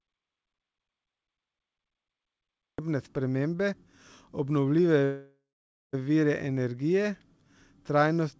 podnebne spremembe, obnovljive vire energije, trajnostni